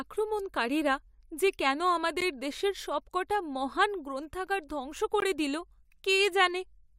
আক্রমণকারীরা যে কেন আমাদের দেশের সবকটা মহান গ্রন্থাগার ধ্বংস করে দিল কে জানে।